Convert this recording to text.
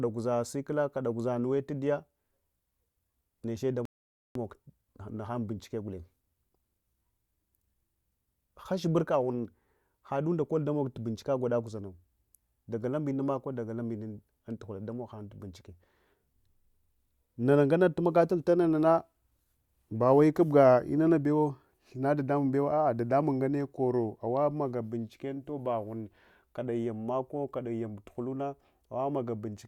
guza sickler kada guzanuwe taɗiya niche damog nahan benchike gulenye hasburkaghun hadunda kot damog bencikeya kwada guzanawo daga lambinun makwo ɗaga lambinun zalle damoghan binchike nana nganne tumegatal ngannana bawai kubga inanabewo thinna da damun bewa dadamun nganne koro awamaga benchike unboba ghun kada yambu makuwo kade yembu awamaga duhuhna